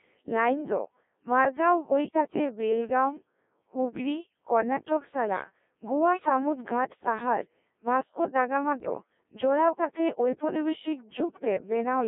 ᱞᱟᱭᱤᱱᱫᱚ ᱢᱟᱨᱜᱟᱣ ᱦᱳᱭ ᱠᱟᱛᱮ ᱵᱮᱞᱜᱟᱢ, ᱦᱩᱵᱞᱤ, ᱠᱚᱨᱱᱟᱴᱚᱠ ᱥᱟᱞᱟᱜ ᱜᱳᱣᱟ ᱥᱟᱢᱩᱫ ᱜᱷᱟᱴ ᱥᱟᱦᱟᱨ ᱵᱷᱟᱥᱠᱳ ᱫᱟ ᱜᱟᱢᱟ ᱫᱚ ᱡᱚᱲᱟᱣ ᱠᱟᱛᱮ ᱳᱣᱯᱚᱱᱤᱵᱮᱥᱤᱠ ᱡᱩᱜ ᱨᱮ ᱵᱮᱱᱟᱣ